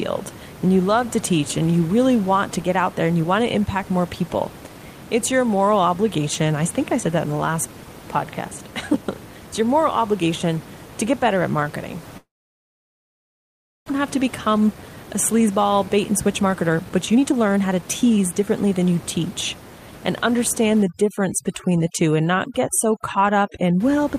field and you love to teach and you really want to get out there and you want to impact more people, it's your moral obligation. I think I said that in the last podcast. it's your moral obligation to get better at marketing. have to become a sleazeball bait and switch marketer, but you need to learn how to tease differently than you teach and understand the difference between the two and not get so caught up in, well, but